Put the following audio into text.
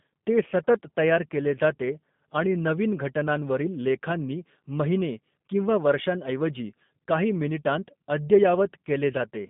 ते सतत तयार केले जाते आणि नवीन घटनांवरील लेखांनी महिने किंवा वर्षांऐवजी काही मिनिटांत अद्ययावत केले जाते.